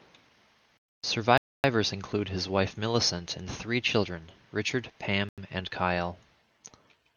Survivors include his wife Millicent and three children, Richard, Pam and Kyle.